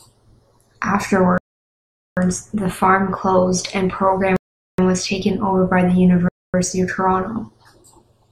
Afterwards, the farm closed and program was taken over by the University of Toronto.